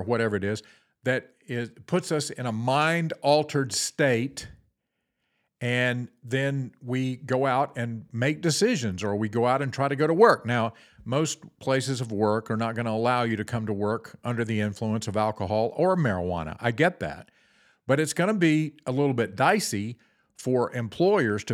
whatever it is, that is, puts us in a mind altered state? and then we go out and make decisions or we go out and try to go to work. Now, most places of work are not going to allow you to come to work under the influence of alcohol or marijuana. I get that. But it's going to be a little bit dicey for employers to